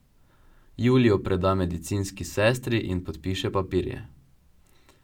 Julijo preda medicinski sestri in podpiše papirje.